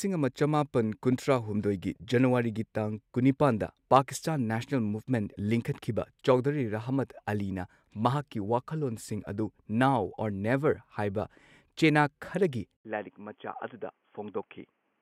ꯑꯃ ꯆꯃꯥꯄꯟ ꯀꯨꯟꯊ꯭ꯔꯥ ꯍꯨꯝꯗꯣꯏꯒꯤ ꯖꯅꯨꯋꯥꯔꯤꯒꯤ ꯇꯥꯡ ꯀꯨꯟꯅꯤꯄꯥꯟꯗ ꯄꯥꯀꯤꯁꯇꯥꯟ ꯅꯦꯁꯅꯦꯜ ꯃꯨꯚꯃꯦꯟꯠ ꯂꯤꯡꯈꯠꯈꯤꯕ ꯆꯧꯙꯔꯤ ꯔꯍꯃꯠ ꯑꯂꯤꯅ ꯃꯍꯥꯛꯀꯤ ꯋꯥꯈꯜꯂꯣꯟꯁꯤꯡ ꯑꯗꯨ ꯅꯥꯎ ꯑꯣꯔ ꯅꯦꯚꯔ ꯍꯥꯏꯕ ꯆꯦꯅꯥ ꯈꯔꯒꯤ ꯂꯥꯏꯔꯤꯛ ꯃꯆꯥ ꯑꯗꯨꯗ ꯐꯣꯡꯗꯣꯛꯈꯤ꯫